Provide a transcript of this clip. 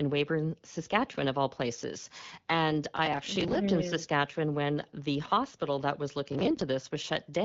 in Weyburn, Saskatchewan, of all places. And I actually mm-hmm. lived in mm-hmm. Saskatchewan when the hospital that was looking into this was shut